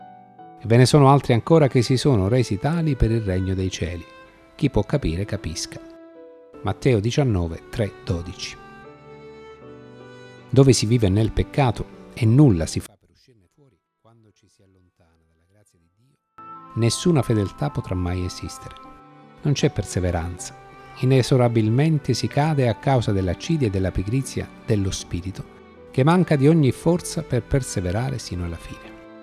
E ve ne sono altri ancora che si sono resi tali per il regno dei cieli. Chi può capire capisca. Matteo 19, 3, 12. Dove si vive nel peccato e nulla si fa per uscirne fuori quando ci si allontana dalla grazia di Dio, nessuna fedeltà potrà mai esistere. Non c'è perseveranza. Inesorabilmente si cade a causa dell'accidia e della pigrizia dello spirito, che manca di ogni forza per perseverare sino alla fine.